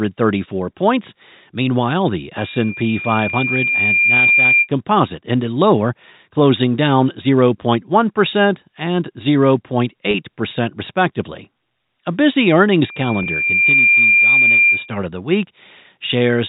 134 points. Meanwhile, the S&P 500 and Nasdaq Composite ended lower, closing down 0.1% and 0.8% respectively. A busy earnings calendar continued to dominate the start of the week. Shares